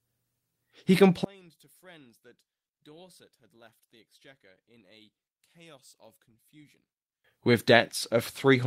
He complained to friends that Dorset had left the Exchequer in a chaos of confusion, with debts of three